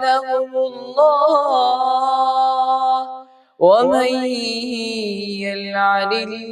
الله ومن يلعن